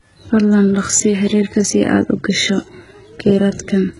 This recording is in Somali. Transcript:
Fadlan dhagsii xiriirka si aad u gasho kheyraadkan.